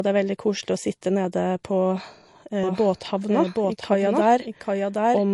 det er veldig koselig å sitte nede på båthavna, i kaia der, om